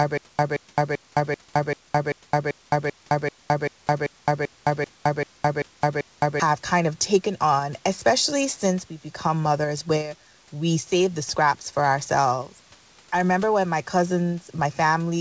garbage. have kind of taken on, especially since we have become mothers where we save the scraps for ourselves. I remember when my cousins, my family,